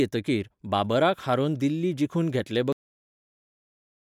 येतकीर, बाबराक हारोवन दिल्ली जिखून घेतले